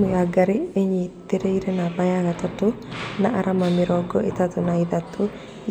ya ngare ĩnyiterĩire namba ya gatatũ na arama mĩrongo ĩtatũ na ithatu